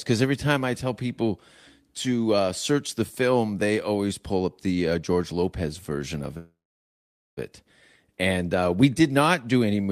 Because every time I tell people to uh, search the film, they always pull up the uh, George Lopez version of it. And uh, we did not do any